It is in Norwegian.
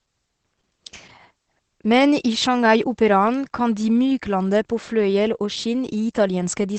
Men i Shanghai-operaen kan de myklande på fløyel og skinn i italienske